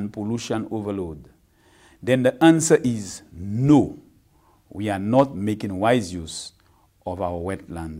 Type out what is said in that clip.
and pollution overload, then the answer is no, we are not making wise use of our wetlands